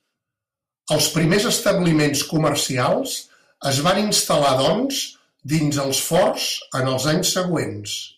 Els primers establiments comercials es van instal·lar doncs dins els forts en els anys següents.